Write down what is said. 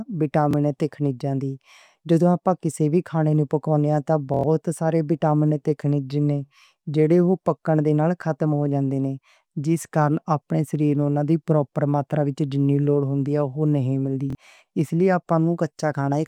وٹامن تے کھنِج بارے گل کردے ہاں؛ جد اپاں کسے وی کھانے نوں پکاون دے ہاں تے بہت سارے وٹامن تے کھنِج جڑے اوہ پکاؤن نال ختم ہو جاندے ہن، جس کارن اپنے سریر نوں پروپر ماترا وچ جناں لوڑ ہوندی ہے اوہ نہیں ملدی، اس لئی اپاں نوں کچا کھانا ہی